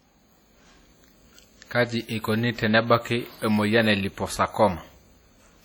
Kaji eikoni tenebaki emoyian e liposarcoma?